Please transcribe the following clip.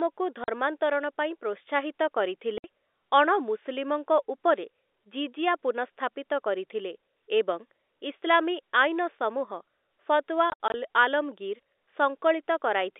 ଧର୍ମାନ୍ତରଣ ପାଇଁ ପ୍ରୋତ୍ସାହିତ କରିଥିଲେ, ଅଣମୁସଲିମଙ୍କ ଉପରେ ଜିଜିଆ ପୁନଃସ୍ଥାପିତ କରିଥିଲେ ଏବଂ ଇସଲାମୀ ଆଇନସମୂହ, 'ଫତୱା ଅଲ-ଆଲମଗୀର' ସଂକଳିତ କରାଇଥିଲେ